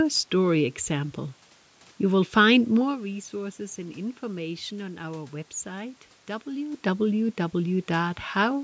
a story example. You will find more resources and information on our website